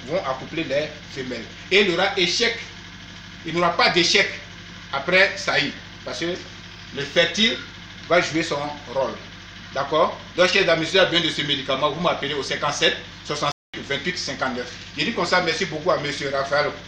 vont accoupler les femelles. Et il y aura échec. Il n'y aura pas d'échec après Saïd, Parce que le fertile va jouer son rôle. D'accord Donc, chers amis, si bien de ce médicament, vous m'appelez au 57 65 28 59. Je dis comme ça, merci beaucoup à M. Raphaël